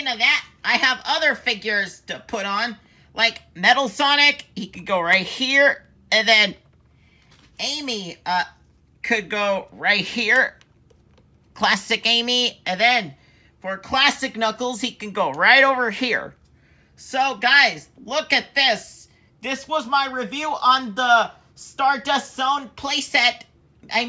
of that, I have other figures to put on. Like Metal Sonic, he could go right here. And then Amy uh, could go right here. Classic Amy. And then for Classic Knuckles, he can go right over here. So guys, look at this. This was my review on the Stardust Zone playset. I